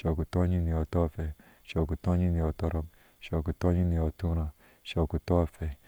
shukutɔnyiŋ niyɔɔ tofei, shukutɔyiŋ niyɔɔ tɔrɔk shuku in yiŋ niyɔɔ tura shukutofei